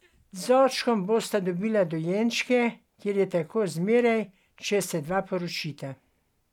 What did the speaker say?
Z očkom bosta dobila dojenčke, ker je tako zmeraj, če se dva poročita.